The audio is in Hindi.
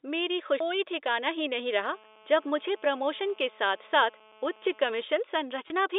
मेरी ख़ुशी कोई ठिकाना ही नहीं रहा जब मुझे प्रमोशन के साथ साथ उच्च कमीशन संरचना भी